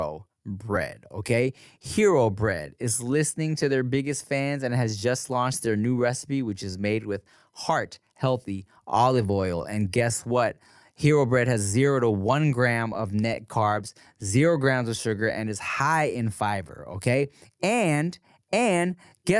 Bread. Okay. Hero Bread is listening to their biggest fans and has just launched their new recipe, which is made with heart healthy olive oil. And guess what? Hero bread has zero to one gram of net carbs, zero grams of sugar, and is high in fiber. Okay. And, and guess